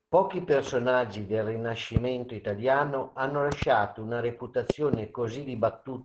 Pochi personaggi del Rinascimento italiano hanno lasciato una reputazione così dibattuta